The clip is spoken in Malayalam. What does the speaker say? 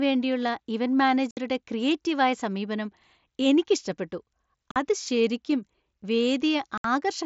വേണ്ടിയുള്ള ഇവന്‍റ് മാനേജരുടെ ക്രിയേറ്റീവ് ആയ സമീപനം എനിക്ക് ഇഷ്‌ടപ്പെട്ടു, അത് ശരിക്കും വേദിയെ